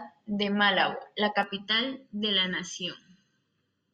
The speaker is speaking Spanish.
de Malabo, la capital de la Nación.